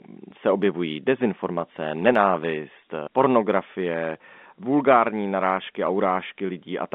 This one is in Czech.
se objevují dezinformace, nenávist, pornografie, vulgární narážky a urážky lidí a